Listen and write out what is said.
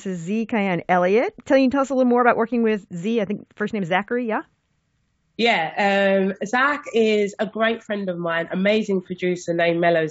is Z. Kyan Elliott. Tell you, tell us a little more about working with Z. I think first name is Zachary, yeah? Yeah, um, Zach is a great friend of mine, amazing producer named Melo-Zed,